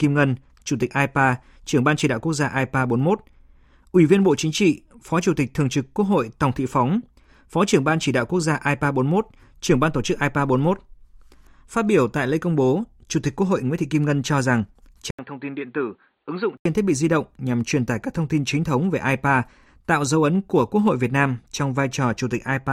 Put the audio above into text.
Kim Ngân, Chủ tịch IPA, trưởng ban chỉ đạo quốc gia IPA 41, Ủy viên Bộ Chính trị, Phó Chủ tịch Thường trực Quốc hội Tòng Thị Phóng, Phó trưởng ban chỉ đạo quốc gia IPA 41, trưởng ban tổ chức IPA 41. Phát biểu tại lễ công bố, Chủ tịch Quốc hội Nguyễn Thị Kim Ngân cho rằng trang thông tin điện tử ứng dụng trên thiết bị di động nhằm truyền tải các thông tin chính thống về IPA, tạo dấu ấn của Quốc hội Việt Nam trong vai trò Chủ tịch IPA